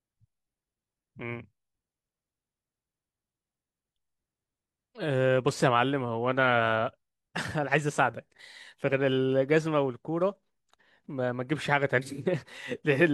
امم أه بص يا معلم هو انا انا عايز اساعدك فغير الجزمه والكوره ما, ما تجيبش حاجه تانية ل-